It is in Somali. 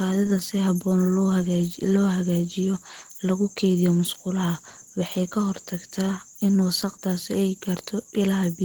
kaadidu si habboon loo hagaajiyo lagu keydiyo musqulaha ama nidaamyada bullaacadaha waxay ka hortagtaa in wasakhdaasi ay gaarto ilaha